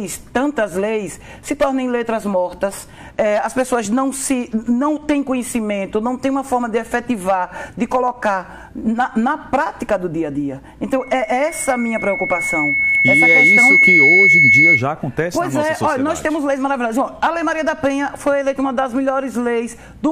tantas leis, se tornem letras mortas. É, as pessoas não, se, não têm conhecimento, não têm uma forma de efetivar, de colocar na, na prática do dia a dia. Então, é, é essa a minha preocupação. E essa é questão... isso que hoje em dia já acontece pois na nossa é, sociedade. Olha, nós temos leis maravilhosas. Bom, a Lei Maria da Penha foi eleita uma das melhores leis do